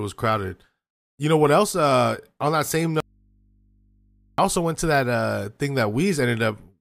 was crowded. You know what else? Uh, on that same note also went to that uh, thing that Weeze ended up.